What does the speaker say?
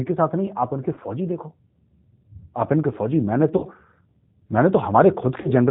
इनके साथ नहीं आप उनके फौजी देखो आप इनके फौजी मैंने तो मैंने तो हमारे खुद के जनरल्स